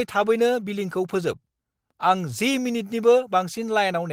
थाबैनो बिलिंखौ फोजोब! आं 10 मिनिटनिबो बांसिन लाइनआव